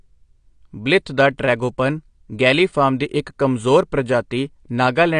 Blyth ਦਾ tragopan, galliform ਦੀ ਇੱਕ ਕਮਜ਼ੋਰ ਪ੍ਰਜਾਤੀ, ਨਾਗਾਲੈਂਡ